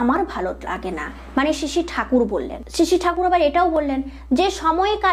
আমার ভালো লাগে না মানে শিশি ঠাকুর বললেন শিশি ঠাকুর আবার এটাও বললেন যে সময়ে কাজ